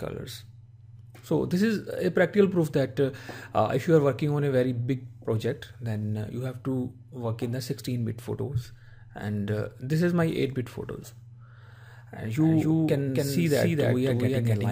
colors so this is a practical proof that uh, uh, if you are working on a very big project then uh, you have to work in the 16 bit photos and uh, this is my 8 bit photos and you can see that we are getting a